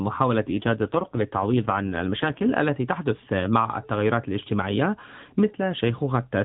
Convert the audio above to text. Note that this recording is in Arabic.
محاولة إيجاد طرق للتعويض عن المشاكل التي تحدث مع التغيرات الاجتماعية مثل شيخوخة